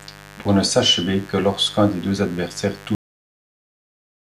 pour ne s'achever que lorsque l'un des deux adversaires